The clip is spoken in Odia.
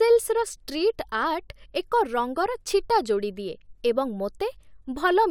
ବ୍ରସେଲ୍‌ସ୍‌ର ଷ୍ଟ୍ରିଟ୍ ଆର୍ଟ ଏକ ରଙ୍ଗର ଛିଟା ଯୋଡ଼ିଦିଏ ଏବଂ ମୋତେ ଭଲ